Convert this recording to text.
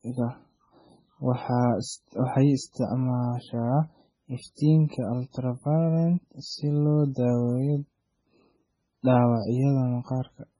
waxay isticmaashaa iftiinka ultraviolet si loo daweeyo dhaawacyada maqaarka.